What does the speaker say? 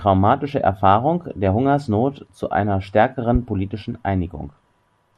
traumatische Erfahrung der Hungersnot zu einer stärkeren politischen Einigung.